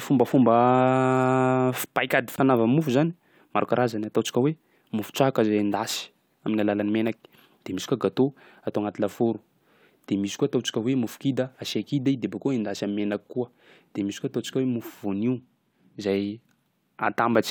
fombafomba f- paikady fanaova mofo zany maro karazany, ataontsika hoe mofo traka izay endasy amin'ny alalan'ny menaky. De misy koa gâteau atao agnaty lafaoro; de misy koa ataontsika hoe mofo kida, asia kida i de bôkeo endasy am'menaky koa. de misy koa ataontsika hoe mofo voanio izay atambatsy